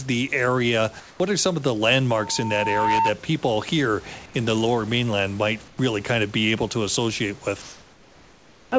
the area? What are some of the landmarks in that area that people here in the lower mainland might really kind of be able to associate with?